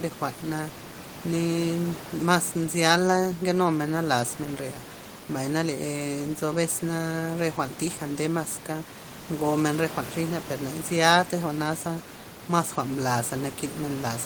re jwa'na ni mas nzyala nke numena las menrea, mbay na nzo besna re jwa'n thija' nde maska ngomen re jwa'n xijaj ney per na ziatey jwa'naza mas jwa'n blaza nakin men lazmen